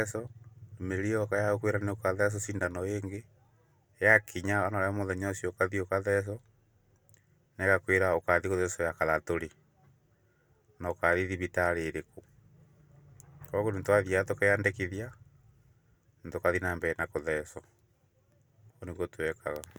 ndũmĩrĩri yoka ya gukũĩra nĩ ũkathecwo cindano ĩngĩ yakinya onawe mũthenya ũcio ũkathi ũgathecwo na ĩgakwĩra ũkathi gũthecwo ya gatatũ rĩ no kathi thibitarĩ ĩrĩkũ. Koguo nĩ twathiaga tũkeyandĩkithia na tũkathi na mbere na kũthecwo ũguo nĩguo twekaga.